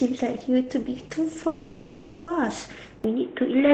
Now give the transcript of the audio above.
seems like you to be too fast we need to elaborate more